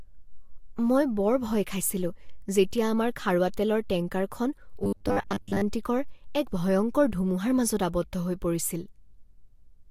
মই বৰ ভয় খাইছিলো যেতিয়া আমাৰ খাৰুৱা তেলৰ টেংকাৰখন উত্তৰ আটলাণ্টিকৰ এক ভয়ংকৰ ধুমুহাৰ মাজত আবদ্ধ হৈ পৰিছিল।